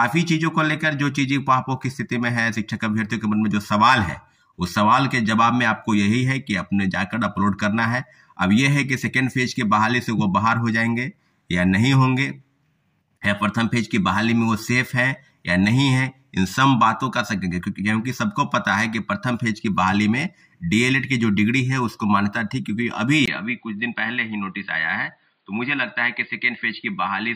काफ़ी चीज़ों को लेकर जो चीज़ें पापों की स्थिति में है शिक्षक अभ्यर्थियों के मन में जो सवाल है उस सवाल के जवाब में आपको यही है कि अपने जाकर अपलोड करना है अब यह है कि सेकेंड फेज की बहाली से वो बाहर हो जाएंगे या नहीं होंगे या प्रथम फेज की बहाली में वो सेफ है या नहीं है इन सब बातों का सकेंगे क्योंकि क्योंकि सबको पता है कि प्रथम फेज की बहाली में डीएलएड की जो डिग्री है उसको मान्यता थी क्योंकि अभी अभी कुछ दिन पहले ही नोटिस आया है तो मुझे लगता है कि सेकेंड फेज की बहाली